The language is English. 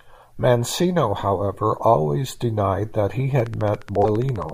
Mancino however always denied that he had met Borsellino.